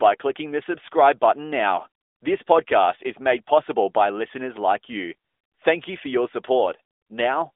by clicking the subscribe button now. This podcast is made possible by listeners like you. Thank you for your support. Now,